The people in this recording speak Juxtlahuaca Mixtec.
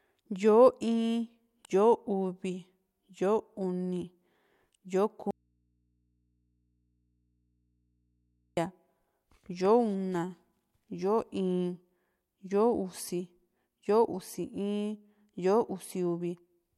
yó´in, yó´o uvi, yó´o uni, yó´o usia, yó´o una, yó´o íín, yó´o usi, yó´o usi in yó´o usi uvi.